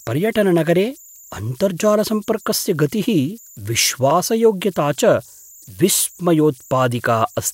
पर्यटननगरे अन्तर्जालसम्पर्कस्य गतिः विश्वासयोग्यता च विस्मयोत्पादिका अस्ति।